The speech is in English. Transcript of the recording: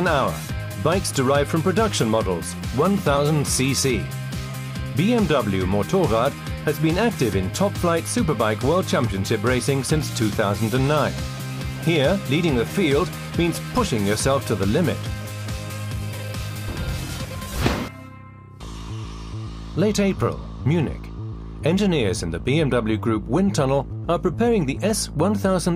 an hour. Bikes derived from production models, 1000cc. BMW Motorrad has been active in Top Flight Superbike World Championship racing since 2009. Here, leading the field means pushing yourself to the limit. Late April, Munich. Engineers in the BMW Group wind tunnel are preparing the S1000RR